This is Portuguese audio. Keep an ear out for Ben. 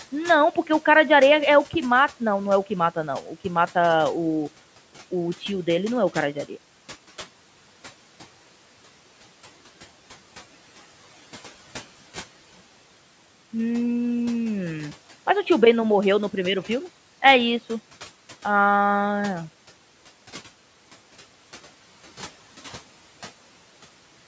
Não, porque o Cara de Areia é o que mata. Não, não é o que mata, não. O que mata o, o tio dele não é o Cara de Areia. Hum. Mas o tio Ben não morreu no primeiro filme? É isso. Ah.